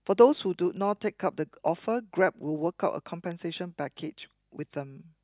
for those who do not take up the offer Grab will work out a compensation package with them